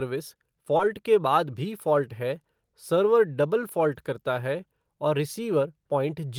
service, fault के बाद भी फ़ॉल्ट है, सर्वर डबल फ़ॉल्ट करता है, और रिसीवर पॉइंट